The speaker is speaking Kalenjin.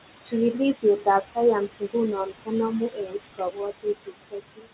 Chikilisiet ab sayans nguno konomu eut kapwatutik chechik